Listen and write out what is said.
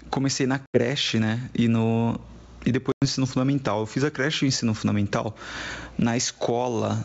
comecei na creche, né? E, no, e depois ensino fundamental. Eu fiz a creche e o ensino fundamental na escola